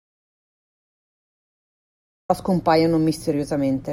scompaiono misteriosamente.